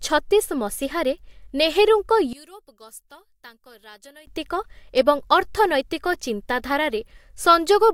ଛତିଶ ମସିହାରେ, ନେହେରୁଙ୍କ ୟୁରୋପ ଗସ୍ତ ତାଙ୍କ ରାଜନୈତିକ ଏବଂ ଅର୍ଥନୈତିକ ଚିନ୍ତାଧାରାରେ